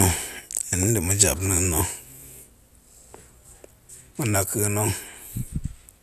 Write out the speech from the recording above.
na̱ hen nda̱ ma̱ jap na̱a̱n na̱, ma̱naka̱a̱ na̱,